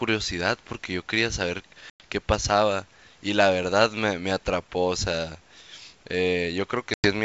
curiosidad porque yo quería saber qué pasaba y la verdad me, me atrapó, o sea, eh, yo creo que es mi